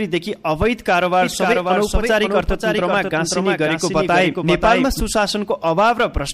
तस्करीदेखि अवैध कारोबार सबै अनौपचारिक अर्थतन्त्रमा गाँसिने गरेको बताए नेपालमा सुशासनको अभाव र